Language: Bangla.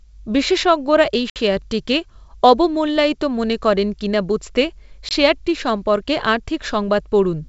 বিশেষজ্ঞরা এই শেয়ারটিকে অবমূল্যায়িত মনে করেন কিনা বুঝতে শেয়ারটি সম্পর্কে আর্থিক সংবাদ পড়ুন।